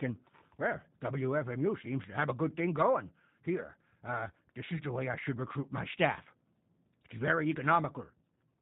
thinking, well, WFMU seems to have a good thing going here. Uh, this is the way I should recruit my staff. It's very economical.